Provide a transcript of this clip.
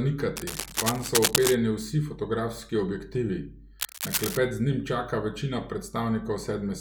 zanikati, vanj so uperjeni vsi fotografski objektivi, na klepet z njim čaka večina predstavnikov sedme